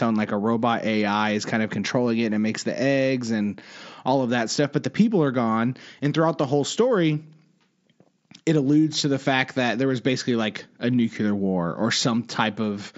own like a robot AI is kind of controlling it and it makes the eggs and all of that stuff but the people are gone and throughout the whole story it alludes to the fact that there was basically like a nuclear war or some type of